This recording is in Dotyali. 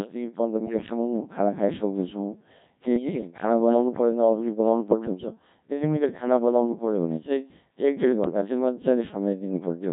दशदेखि पन्ध्र मिनेटसम्म मु खाना खाइसक्दो छु । केइकी खाना बनाउनु पणेन । अरुले बनाउनो पड्डे हुन्छ । यदि मुइले खाना बनाउनु पण्यो भने चाइ एक डेण घण्टा मज्जाले समय दिनुपड्डे